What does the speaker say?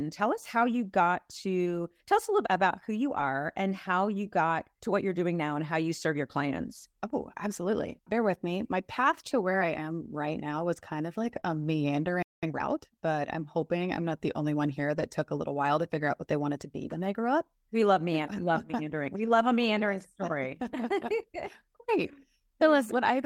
Tell us how you got to tell us a little bit about who you are and how you got to what you're doing now and how you serve your clients. Oh, absolutely. Bear with me. My path to where I am right now was kind of like a meandering route, but I'm hoping I'm not the only one here that took a little while to figure out what they wanted to be when they grew up. We love meandering. love meandering. We love a meandering story. Great. So when I